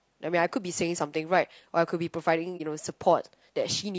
I mean I could be saying something right or I could be providing you know support that she